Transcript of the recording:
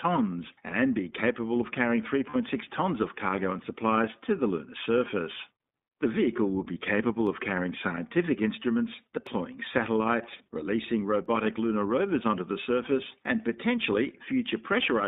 tons and be capable of carrying 3.6 tons of cargo and supplies to the lunar surface. The vehicle will be capable of carrying scientific instruments, deploying satellites, releasing robotic lunar rovers onto the surface, and potentially future pressurized